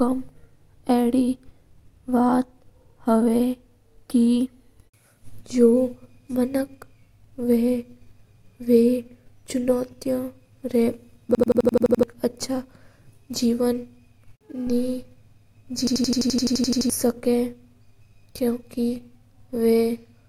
अडी बात हवा के मानस चुनोतिया रा अच्छा जिवण नी जी सका हा मानस ना